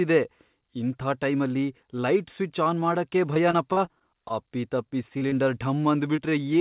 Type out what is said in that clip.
ಬರ್ತಿದೆ, ಇಂಥ ಟೈಮಲ್ಲಿ ಲೈಟ್ ಸ್ವಿಚ್ ಆನ್ ಮಾಡಕ್ಕೇ ಭಯನಪ್ಪ! ಅಪ್ಪಿತಪ್ಪಿ ಸಿಲಿಂಡರ್ ಢಮ್ ಅಂದ್ಬಿಟ್ರೆ